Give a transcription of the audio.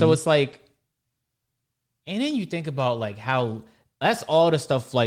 So mm-hmm. it's like, and then you think about like how that's all the stuff Flight's